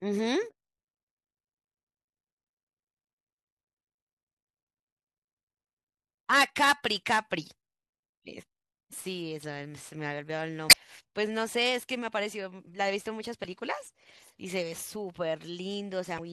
Ujú. Ah, Capri, Capri. Es- Sí, eso, eh, se me había olvidado el nombre. Pues no sé, es que me ha parecido, la he visto en muchas películas y se ve súper lindo, o sea, muy